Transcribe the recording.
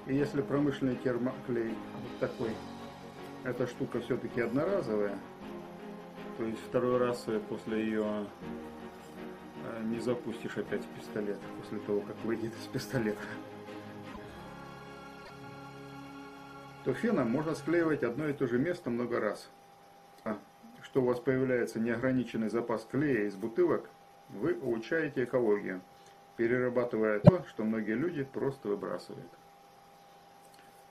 И если промышленный термоклей вот такой эта штука все-таки одноразовая. То есть второй раз после ее э, не запустишь опять пистолет, после того, как выйдет из пистолета. То феном можно склеивать одно и то же место много раз. А, что у вас появляется неограниченный запас клея из бутылок, вы улучшаете экологию, перерабатывая то, что многие люди просто выбрасывают.